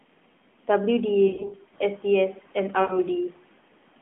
W D A S T S and R D